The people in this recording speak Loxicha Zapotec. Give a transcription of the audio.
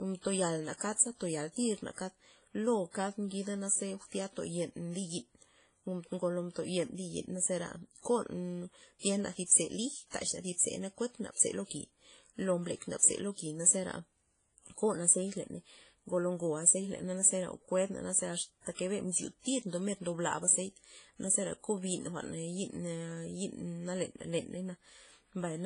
nto yalna kald za toyal tirmen kald lo kald ngida ze tya toyemen di' yi'n, ngolo mtoyen di' yi'n zera kon tya na zi lij taxna thi zena kuek na bze lo ki', lo mblekna mze lo ki' zera kon azeit leney ngolo ngo azeit leney na zera kued men asta ke zera mxiu tira mer ndob blaba azeit na zera kubin len jwa'n yi'n na yi'n na le- leney na mbay na